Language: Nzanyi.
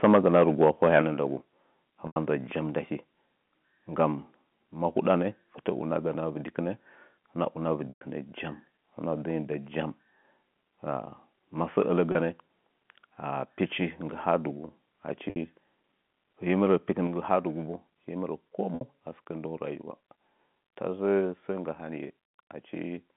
tsamagɨna nugwaa hwayanə ndagu huma nza jam nda hii ndama ma huɗanə hɨna una vɨdɨkɨnə jam, tɨna dzɨnyi jam. Masəə ələganə, pichi nggɨ haa dugu. A hii mɨ rə pɨkɨn nggɨ haa dugu boo, hii mɨ rə ko a sɨkə ndəngu nayuwa tasə səə nggahanye.